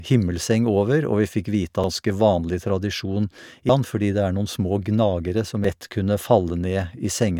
himmelseng over, og vi fikk vite ganske vanlig tradisjon England, fordi det er noen små gnagere som lett kunne falle ned i sengene.